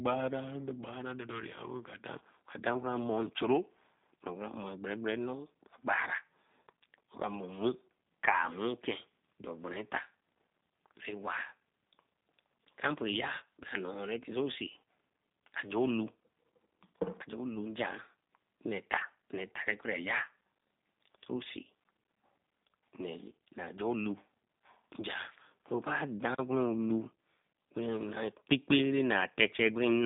bagbara dor dor an oka dan kora amor nchoro, ra kra mor gbe gbere noo a gbara. Oka mor mmu ka mmuken dor gberen-eta rah waah. Campu yah bara noo eren osi ade-olu njian. Obadan olu, anai kpikpiru na techeri